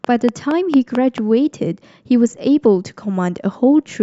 by the time he graduated he was able to command a whole troop